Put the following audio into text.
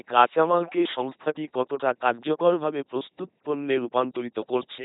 কাঁচামালকে সংস্থাটি কতটা কার্যকরভাবে প্রস্তুত পণ্যে রূপান্তরিত করছে।